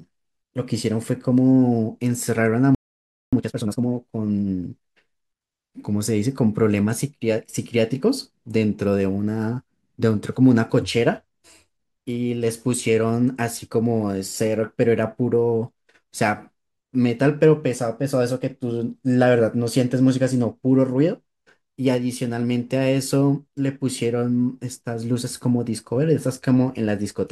lo que hicieron fue como encerraron a muchas personas como con, ¿cómo se dice?, con problemas psiquia- psiquiátricos dentro de una, dentro como una cochera y les pusieron así como de ser, pero era puro, o sea, metal, pero pesado, pesado, eso que tú, la verdad, no sientes música, sino puro ruido. Y adicionalmente a eso le pusieron estas luces como Discover, estas como en las discotecas